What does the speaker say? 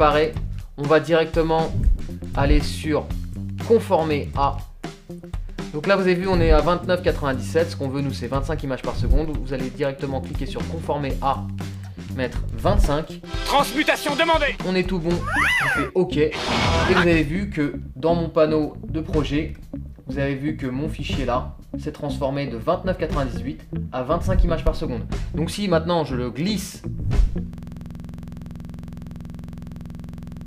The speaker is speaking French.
apparaît. On va directement aller sur conformer à. Donc là vous avez vu on est à 29,97. Ce qu'on veut nous c'est 25 images par seconde. Vous allez directement cliquer sur conformer à mettre 25. Transmutation demandée On est tout bon, on fait OK. Et vous avez vu que dans mon panneau de projet, vous avez vu que mon fichier là s'est transformé de 29,98 à 25 images par seconde. Donc si maintenant je le glisse